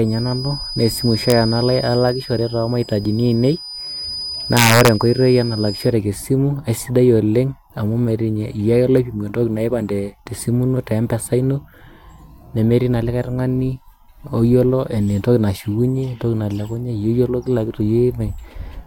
nanu na esimu oshi nanu alakishore temaitaji ainei na ore enkoitoi nalakishoreki na sidai oleng amu metii niny iyie ake oipinu entoki nilak niriwaa tempesa ino nemetii na likae tungani oyiolo entoki anshukunye, entoki nalekunye iyie oyiolo kiakitu